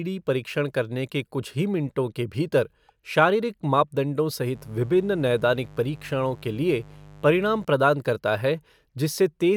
परीक्षण करने के कुछ ही मिनटों के भीतर शारीरिक मापदंडों सहित विभिन्न नैदानिक परीक्षणों के लिए परिणाम प्रदान करता है, जिससे तेज़ी